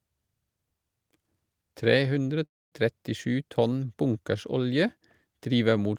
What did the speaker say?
337 tonn bunkersolje driver mot